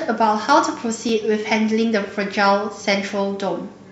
about how to proceed with handling the fragile central dome